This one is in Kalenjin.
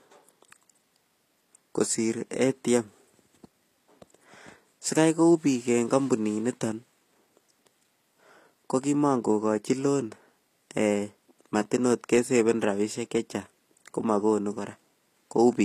kosir ATM. Sigai kou biik en kampunit niton ko kimakogochin lon ee matin oot kesepen rapisiek che chang komagonu kora, kou biik.